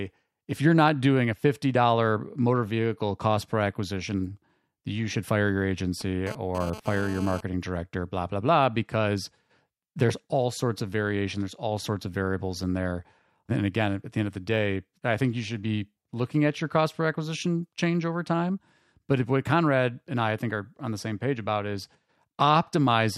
if you're not doing a $50 motor vehicle cost per acquisition, you should fire your agency or fire your marketing director, blah, blah, blah, because there's all sorts of variation. There's all sorts of variables in there. And again, at the end of the day, I think you should be looking at your cost per acquisition change over time. But what Conrad and I, I think, are on the same page about is optimizing